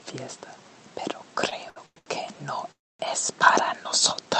fiesta, pero creo que no es para nosotros.